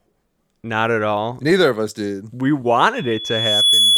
Not at all. Neither of us did. We wanted it to happen, but